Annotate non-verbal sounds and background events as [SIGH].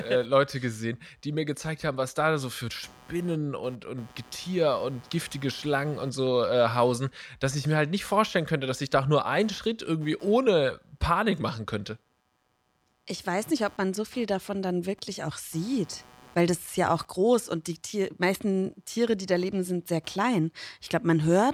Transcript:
[LAUGHS] äh, Leute gesehen, die mir gezeigt haben, was da so für Spinnen und, und Getier und giftige Schlangen und so äh, hausen, dass ich mir halt nicht vorstellen könnte, dass ich da nur einen Schritt irgendwie ohne Panik machen könnte. Ich weiß nicht, ob man so viel davon dann wirklich auch sieht weil das ist ja auch groß und die Tier meisten Tiere, die da leben, sind sehr klein. Ich glaube, man hört